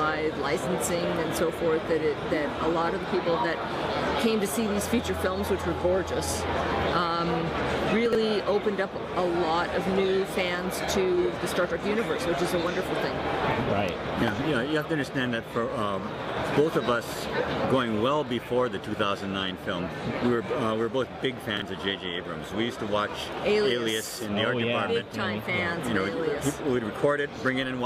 by licensing and so forth that, it, that a lot of the people that came to see these feature films, which were gorgeous, um, really opened up a lot lot of new fans to the Star Trek universe, which is a wonderful thing. Right. Yeah, you, know, you have to understand that for um, both of us, going well before the 2009 film, we were uh, we were both big fans of J.J. Abrams. We used to watch Alias, Alias in the oh, art yeah. department. Big time fans. You know, Alias. we'd record it, bring it in,